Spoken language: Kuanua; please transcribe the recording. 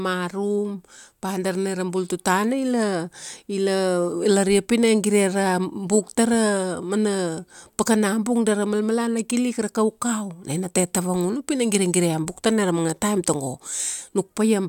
marum ba darna ra bul tutana ila, ila valaria pina gire ra buk tara mana pakana bung dara malmalana ikilik ra kaukau. Na nate tavangun pi nate gire gire buk tana ra mangana taim tago, nuk paia